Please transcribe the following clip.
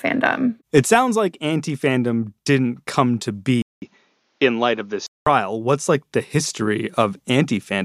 fandom. It sounds like anti fandom didn't come to be in light of this trial. What's like the history of anti fandom?